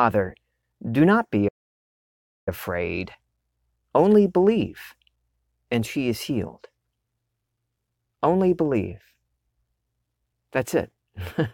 father, Do not be afraid, only believe, and she is healed. Only believe. That's it.